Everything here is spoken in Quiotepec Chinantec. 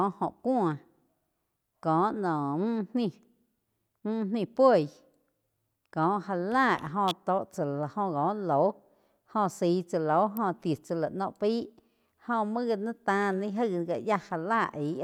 kóh óh kúo kóh nóh múh niu poi kó já la áh go tó tsá la joh kó lóh. Jóh zaí tsá lóh jo ti tsá la noh pai jó muo ga ni tá ni gai gá yá gá lah aig